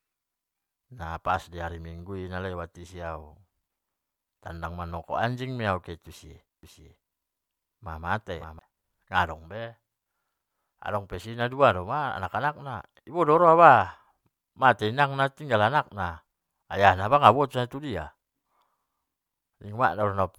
nah pas di hari minggu i na lewat i isi au, tandang manoko anjing ma au tusi, mamate, nadong be adong pe isi na dua doma anak anak na, dua do au ro ba, mate inang na tinggal anak na, ayak na nang uboto sanga tudia, umak na do na